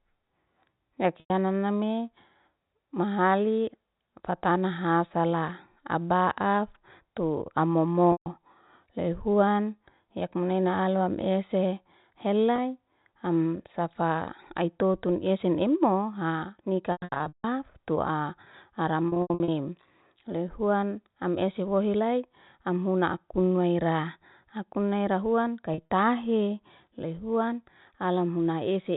Yaki yana name mahali fatana hasala aba'af tu momo loy hun yak munaina alwam ese helay am safa ai totun esen emoha nikaha abaf tu'a ara momim loy huan am ese hua hilay am huna akun naira, akun naira haun ki tahe loy huan alam huna ese